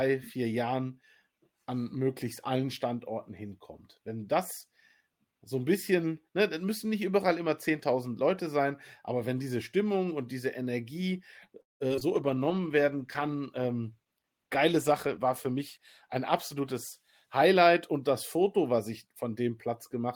vier Jahren an möglichst allen Standorten hinkommt. Wenn das so ein bisschen, ne, das müssen nicht überall immer 10.000 Leute sein, aber wenn diese Stimmung und diese Energie äh, so übernommen werden kann, ähm, geile Sache, war für mich ein absolutes Highlight und das Foto, was ich von dem Platz gemacht